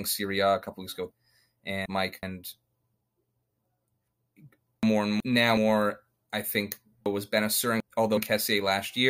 Syria a couple weeks ago with Mike, and now more and more, I think, although it was Bennacer and Kessié last year